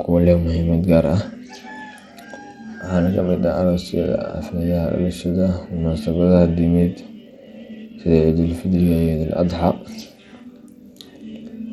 kuwa leh muhiimad gaar ah, waxaana ka mid ah aroosyada, xafladaha dhalashada, munaasabadaha diimeed sida Ciidul Fidriga iyo Ciidul Adxaa,